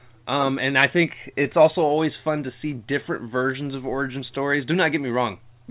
Um, and I think it's also always fun to see different versions of origin stories. Do not get me wrong,